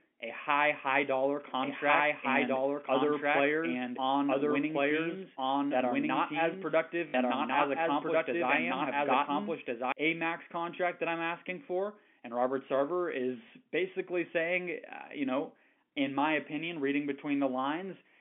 a high, high dollar contract and other players on winning teams that are not as productive and not as accomplished as I am have gotten a max contract that I'm asking for. And Robert Sarver is basically saying, uh, you know, in my opinion, reading between the lines,